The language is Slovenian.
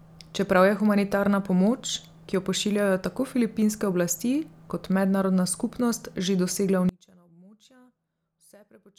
Čeprav je humanitarna pomoč, ki jo pošiljajo tako filipinske oblasti kot mednarodna skupnost že dosegla uničena območja, vse